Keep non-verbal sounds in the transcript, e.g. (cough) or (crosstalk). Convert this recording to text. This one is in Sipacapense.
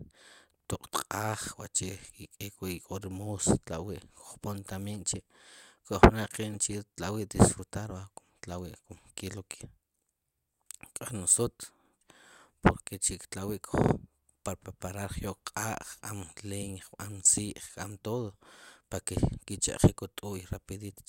toq tq'aaj wachi' keek wi' wachi' ik'o ri mos talwi', kujopoon también chi', kujb'na' chi' tlawi' disfrutar, kum talw' kelo ke, a nosotros, porque chik (hesitation) qyok q'aaq ak'am leña, qk'am leña, qk'am todo, para que ki' chajik wu t'uy rapidito